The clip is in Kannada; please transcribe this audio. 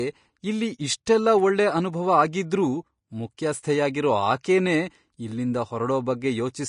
ಇಲ್ಲಿ ಇಷ್ಟೆಲ್ಲ ಒಳ್ಳೆ ಅನುಭವ ಆಗಿದ್ರೂ ಮುಖ್ಯಸ್ಥೆಯಾಗಿರೋ ಆಕೆನೇ ಇಲ್ಲಿಂದ ಹೊರಡೋ ಬಗ್ಗೆ